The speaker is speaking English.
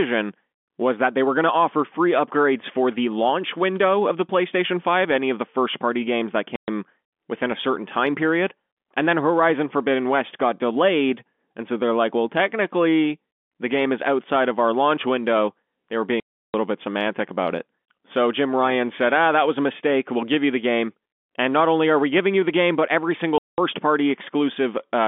was that they were going to offer free upgrades for the launch window of the PlayStation 5, any of the first party games that came within a certain time period. And then Horizon Forbidden West got delayed, and so they're like, well, technically, the game is outside of our launch window. They were being little bit semantic about it. So Jim Ryan said, ah, that was a mistake. We'll give you the game. And not only are we giving you the game, but every single first party exclusive uh,